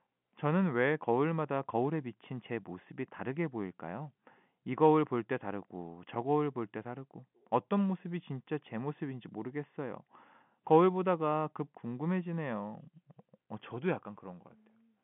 저는 왜 거울마다 거울에 비친 제 모습이 다르게 보일까요? 이 거울 볼 때 다르고, 저 거울 볼 때 다르고, 어떤 모습이 진짜 제 모습인지 모르겠어요. 거울 보다가 급 궁금해지네요. 어, 저도 약간 그런 것 같아요.